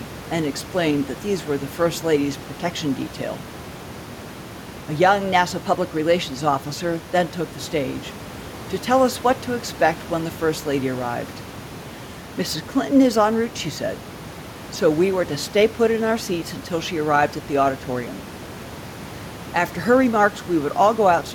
and explained that these were the First Lady's protection detail. A young NASA public relations officer then took the stage to tell us what to expect when the First Lady arrived. Mrs. Clinton is en route, she said, so we were to stay put in our seats until she arrived at the auditorium. After her remarks, we would all go